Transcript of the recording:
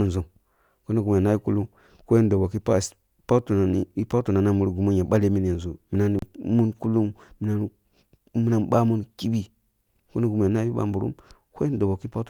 nʒum, kini gimi ya nabi balasum kulung, koyen doboh ki pak tunani bi pak tunani ah mure gimin ya baleh mono mimi yanʒu, minam ni mun kulung, kyen doboh ki oak tunani bi pak tunani ah more gimin ya baleh mono mimi yanʒu minam ni mun kulung, minam ni bamun kibi, mini gini ya nabi babirum koyen ki doboh ki pak